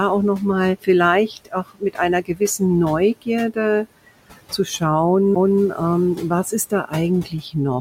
da auch nochmal vielleicht auch mit einer gewissen Neugierde zu schauen, ähm, was ist da eigentlich noch?